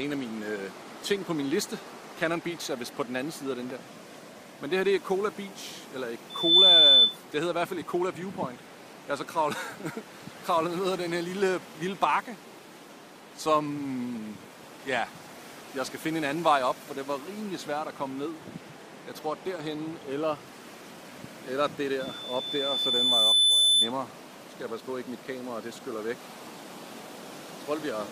en af mine øh, ting på min liste. Cannon Beach er vist på den anden side af den der. Men det her det er Ecola Beach, eller Ecola, det hedder i hvert fald Ecola Viewpoint. Jeg er så kravlet, kravlet ned ad den her lille, lille bakke, som, ja, jeg skal finde en anden vej op, for det var rimelig svært at komme ned. Jeg tror derhen eller, eller det der op der, så den vej op, tror jeg er nemmere. Så skal jeg passe på, ikke mit kamera, og det skyller væk. Jeg tror, vi er